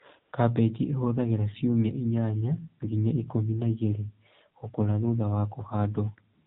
Kambĩji ĩhũthagĩra ciumia ĩnyanya nginya ikũmi na igĩrĩ gũkũra thutha wa kũhandwo